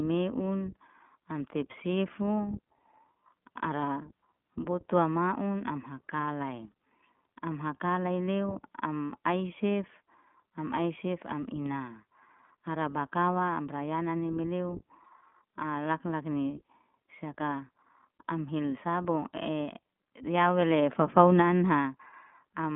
meun, am tefsefu, ara botu amaun am hakalai am hakalai lew, am aisef am aisef am ina. Ara bakawa amra yanani meleu laklakni saka am hilsabu ya wele fafauna anha, am